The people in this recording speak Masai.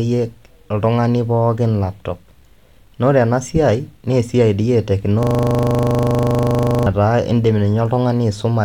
yie oltung'ani pookin laptop, naa ore ena siai nee esiai dii e teknoloji netaa iindim ninye oltung'ani aisumare